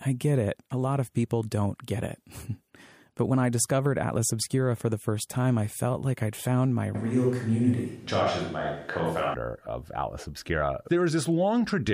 I get it. A lot of people don't get it. but when I discovered Atlas Obscura for the first time, I felt like I'd found my real community. Josh is my co founder of Atlas Obscura. There is this long